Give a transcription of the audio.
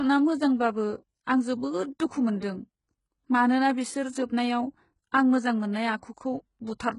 मोजांब्लाबो आं जोबोद दुखु मोन्दों, मानोना बिसोर जोबनायाव आं मोजां मोननाय आखुखौ बुथारदोंमोन।